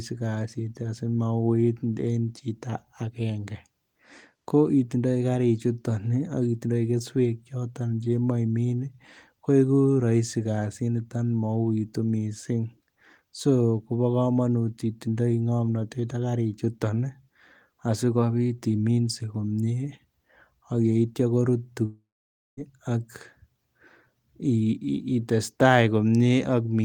kasit asi mauit en chito agenge ko itindoi karichuton ak itindoi keswek choton Che moe imin koegu rahisi kasiniton mouitu mising so kobo kamanut itindoi ngomnatet ak karichuton asikobit iminse komie ak yeityo korut tuguk ak itestai komie ak